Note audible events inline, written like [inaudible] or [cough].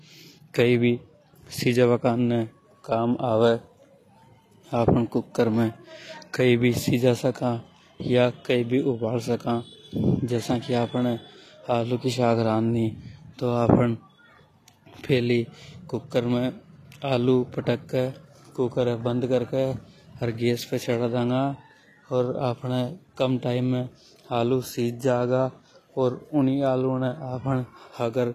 कई भी सीजा बा करने काम आवे। आफ़न [noise] कुक्कर में कई भी सीजा सका, या कई भी उबाल सका। जसा की आफ़न ये आलू की साग राँड नि, तो कुक्कर में आलू पटक के कुक्कर ये गैस पे चढ़ा डांगा। [noise] ओर आपहने कम टाइम में आलू सीज जागा। अर आफ़न उन आलू ये